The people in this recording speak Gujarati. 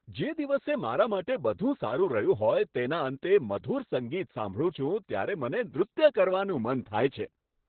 જે દિવસે મારા માટે બધું સારું રહ્યું હોય તેના અંતે મધુર સંગીત સાંભળું છું ત્યારે મને નૃત્ય કરવાનું મન થાય છે.